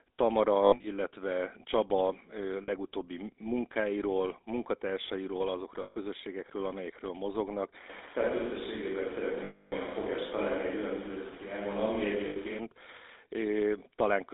Tamara, illetve Csaba legutóbbi munkáiról, munkatársairól, azokról közösségekről, amelyekről mozognak. Tehát összességében szeretnénk valamilyen fogást találni egy olyan művészeti ágon, ami egyébként talán